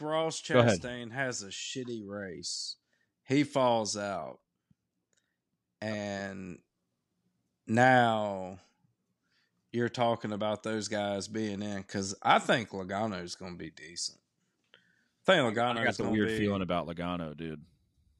Ross Chastain has a shitty race. He falls out. And now you're talking about those guys being in because I think Logano's going to be decent. I think Logano's I got the weird be, feeling about Logano, dude.